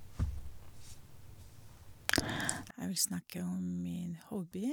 Jeg vil snakke om min hobby.